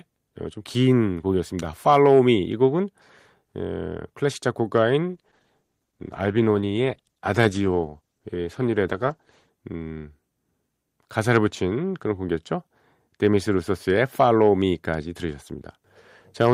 어, 좀긴 곡이었습니다. Follow Me 이 곡은 예, 클래식 작곡가인 알비노니의 아다지오 예, 선율에다가 음, 가사를 붙인 그런 곡이었죠. 데미스 루소스의 Follow Me까지 들으셨습니다. 자